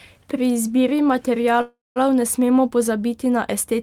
Pri izbiri materialov ne smemo pozabiti na estetski